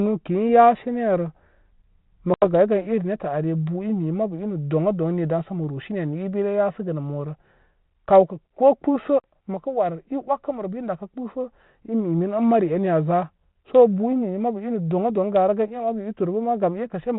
enu kə i yasenirə məkə gayi gan irin nettə ari bu i mi min mabu inə daŋ a doŋ ni daŋsə mə rusini ay ibə ire yasəgə nə morə kawkə ko kpəsə məkə wər i wəkəmrə bə i ɗakə kpəsə i mi min in mari enə an za so bu imimin mabu ini doŋ a don garə gan e mabu wituru ma gam ekə say